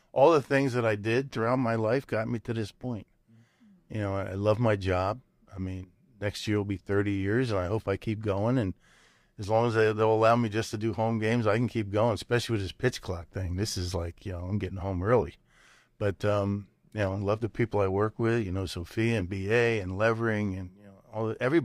all the things that I did throughout my life got me to this point. You know, I love my job. I mean, next year will be 30 years, and I hope I keep going. And as long as they, will allow me just to do home games, I can keep going, especially with this pitch clock thing. This is like, you know, I'm getting home early. But, um, you know, I love the people I work with, you know, Sophia and BA and Levering and, you know, all